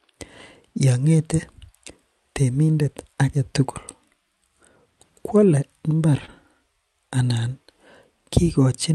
yongete temindet aketugul kwole mbar anani kikochin